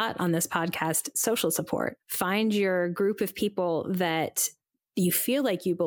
on this podcast social support. Find your group of people that you feel like you